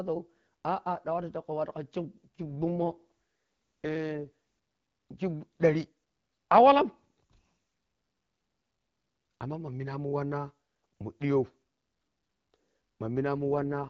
mazan “e” wane ta makù wato lhakhile gummoh “e” khikdari a wallam amma ma minamun wanna mudhiyho ma minamun wanna